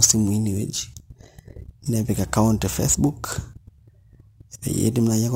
oosimui inewueji nepik account e Facebook peyie etum naai ake